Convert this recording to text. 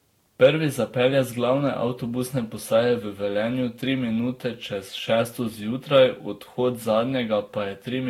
Prvi zapelje z glavne avtobusne postaje v Velenju tri minute čez šesto zjutraj, odhod zadnjega pa je tri